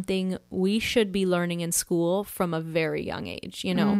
something we should be learning in school from a very young age you know